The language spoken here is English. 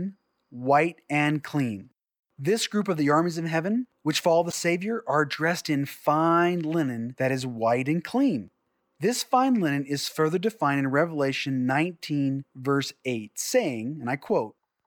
white and clean. This group of the armies in heaven, which follow the Savior, are dressed in fine linen that is white and clean. This fine linen is further defined in Revelation 19, verse 8, saying, and I quote,